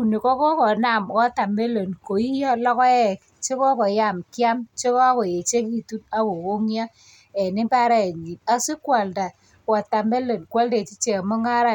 kokonam watermelon koiiyo logoek che kokoyam keam che kakoechekitu ako konyo eng imbarenyi asi kwalda watermelon kwoldoji chemungarainik